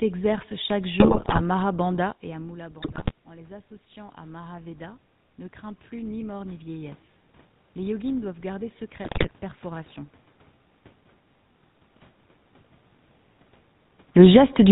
s'exerce chaque jour à Mahabandha et à Mulabandha en les associant à Mahaveda ne craint plus ni mort ni vieillesse. Les yogins doivent garder secrète cette perforation. Le geste du